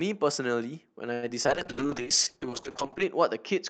me personally when I decided to do this it was to complete what the kids